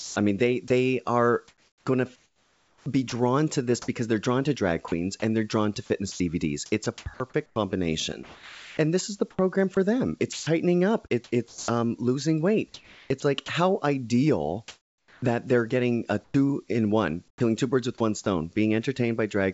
I mean, they they are going to f- be drawn to this because they're drawn to drag queens and they're drawn to fitness DVDs. It's a perfect combination. And this is the program for them. It's tightening up. It, it's um, losing weight. It's like how ideal that they're getting a two in one, killing two birds with one stone, being entertained by drag